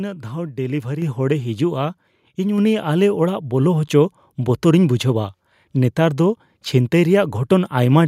ᱛᱤᱱᱟᱜ ᱫᱷᱟᱣ ᱰᱮᱞᱤᱵᱷᱟᱨᱤ ᱦᱚᱲᱮ ᱦᱤᱡᱩᱜᱼᱟ, ᱤᱧ ᱩᱱᱤ ᱟᱞᱮ ᱚᱲᱟᱜ ᱵᱚᱞᱚ ᱦᱚᱪᱚ ᱵᱚᱛᱚᱨᱤᱧ ᱵᱩᱡᱷᱟᱹᱣᱟ ᱾ᱱᱮᱛᱟᱨ ᱫᱚ ᱪᱷᱤᱱᱛᱟᱹᱭ ᱨᱮᱭᱟᱜ ᱜᱷᱚᱴᱚᱱ ᱟᱭᱢᱟ